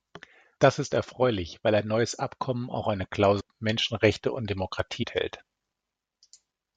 Das ist erfreulich, weil ein neues Abkommen auch eine Klausel "Menschenrechte und Demokratie" enthält.